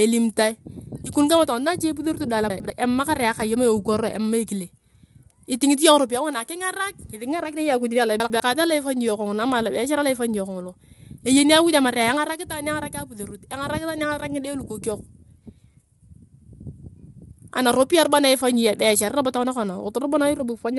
elimitoe ikoni kama tokona ache puseru dae labda emamakar akai ama eukoro emam ekile itingit iyong ngaropiyae nguna kingarak. Ngesi ka kingarakinei iyong dae akuj alokaas alo ifanyi iyong kangolo ama alobeshar aloifanyi iyong kangolo. Eyeni akuj atamarea engarak ngide lukokiok. Anaropiyae anaifanyea iyong ebeshar robo tokona kanu tolot robo iyong nairobi tolot kifany